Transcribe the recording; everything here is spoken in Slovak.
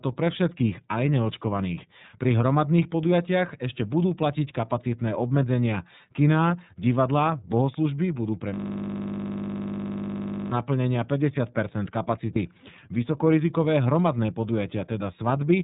to pre všetkých, aj neočkovaných. Pri hromadných podujatiach ešte budú platiť kapacitné obmedzenia. Kina, divadlá, bohoslužby budú pre naplnenia 50% kapacity. Vysokorizikové hromadné podujatia, teda svadby,